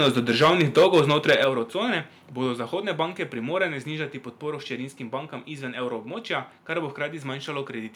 do državnih dolgov znotraj evro cone, bodo zahodne banke primorane znižati podporo hčerinskim bankam izven evro območja, kar bo hkrati zmanjšalo